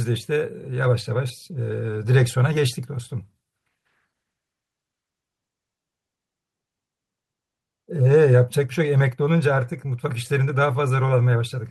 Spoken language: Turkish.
de işte e, yavaş yavaş e, direksiyona geçtik dostum. E, yapacak bir şey yok. Emekli olunca artık mutfak işlerinde daha fazla rol almaya başladık.